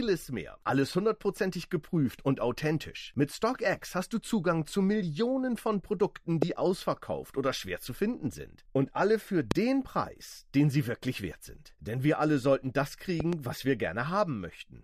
vieles mehr. Alles hundertprozentig geprüft und authentisch. Mit StockX hast du Zugang zu Millionen von Produkten, die ausverkauft oder schwer zu finden sind. Und alle für den Preis, den sie wirklich wert sind. Denn wir alle sollten das kriegen, was wir gerne haben möchten.